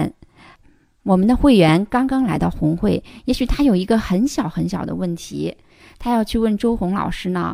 我们的会员刚刚来到红会，也许他有一个很小很小的问题，他要去问周红老师呢，